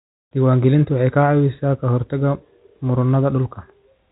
Diiwaangelintu waxay ka caawisaa ka hortagga murannada dhulka.